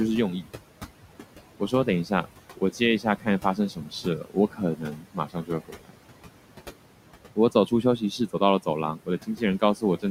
是用意。我说：“等一下，我接一下，看发生什么事了。”我可能马上就会回来。我走出休息室，走到了走廊，我的经纪人告诉我，正